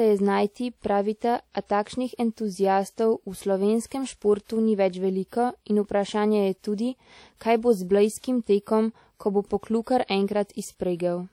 je znajti, pravita, a takšnih entuziastov v slovenskem športu ni več veliko in vprašanje je tudi, kaj bo z blejskim tekom, ko bo Poklukar enkrat izpregel.